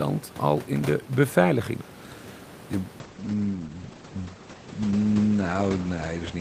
al in de beveiliging. Je, mm, nou, nee, dat is niet